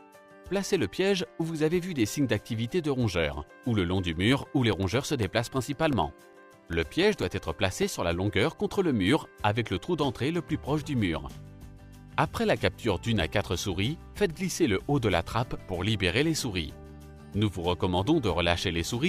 Placez le piège où vous avez vu des signes d'activité de rongeurs, ou le long du mur où les rongeurs se déplacent principalement. Le piège doit être placé sur la longueur contre le mur, avec le trou d'entrée le plus proche du mur. Après la capture d'une à quatre souris, faites glisser le haut de la trappe pour libérer les souris. Nous vous recommandons de relâcher les souris